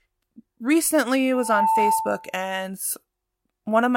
recently was on Facebook and one of my